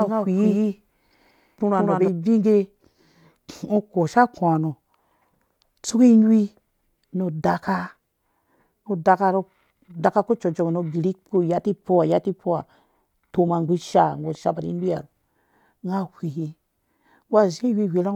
Nga whii kpurha nɔ ba bi ngga ngo kosha aka ha nɔ tsaki inui nu daka nu daka ku cong congnyi nu girhi yati ipoo yatiipoo toma nggu isha ngɔ hapa nu hiu ha nga whii ngo ba zi whiwurhi nga